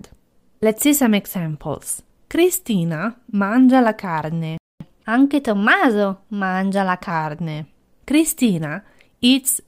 Let's see some examples. Cristina mangia la carne. Anche Tommaso mangia la carne. Cristina eats